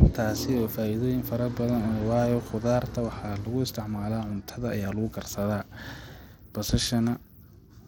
taasi oo faaidooyin farobadan leh waayo qudarta waxa lagu isticmala cuntada ayaa lagu karsadaa basashana